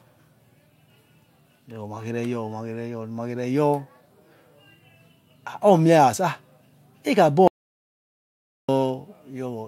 than o makhere your makhere yor a meikhe ikhaborwe royowo